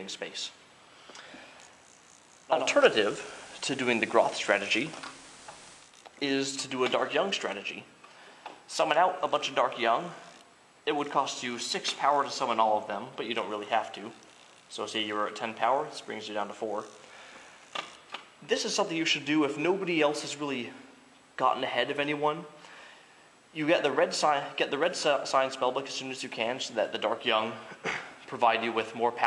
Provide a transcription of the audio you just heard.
space. An alternative to doing the Ghroth strategy is to do a Dark Young strategy. Summon out a bunch of Dark Young. It would cost you 6 power to summon all of them, but you don't really have to. So say you were at 10 power, this brings you down to 4. This is something you should do if nobody else has really gotten ahead of anyone. You get the red sign, get the red sign spellbook as soon as you can, so that the Dark Young provide you with more